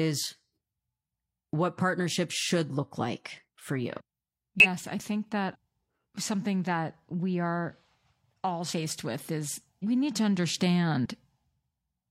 is what partnership should look like for you. Yes, I think that something that we are all faced with is we need to understand